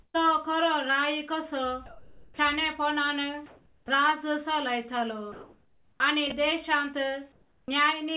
तो खरो राय कसो शाणेपणान राज चलयतालो आणि देशांत न्यायनीत